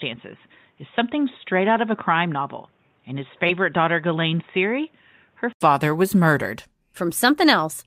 circumstances is something straight out of a crime novel. And his favorite daughter, Ghislaine Siri, her father was murdered. From Somethin' Else,